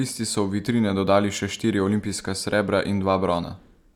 listi so v vitrine dodali še štiri olimpijska srebra in dva brona.